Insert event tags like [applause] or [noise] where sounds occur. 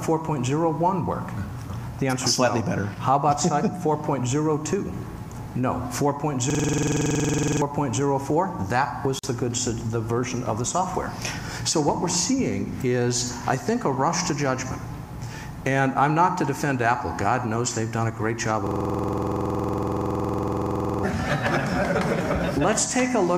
4.01 work? The answer is slightly no. better. How about 4.02? [laughs] No. 4.03? 4.04? That was the good the version of the software. So what we're seeing is, I think, a rush to judgment. And I'm not to defend Apple. God knows they've done a great job [laughs] let's take a look